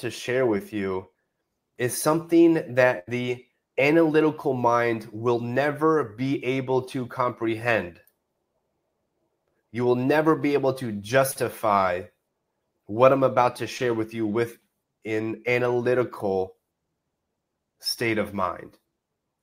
to share with you is something that the analytical mind will never be able to comprehend. You will never be able to justify what I'm about to share with you with an analytical state of mind.